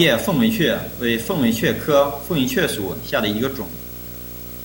叶凤尾蕨为凤尾蕨科凤尾蕨属下的一个种。